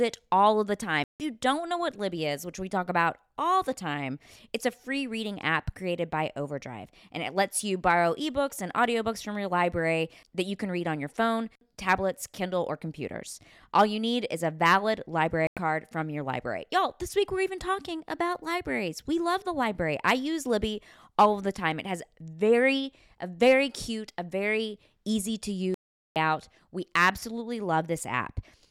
it all of the time. you don't know what Libby is, which we talk about all the time, it's a free reading app created by Overdrive, and it lets you borrow ebooks and audiobooks from your library that you can read on your phone, tablets, Kindle, or computers. All you need is a valid library card from your library. Y'all, this week we're even talking about libraries. We love the library. I use Libby all of the time. It has very, a very cute, a very easy to use layout. We absolutely love this app.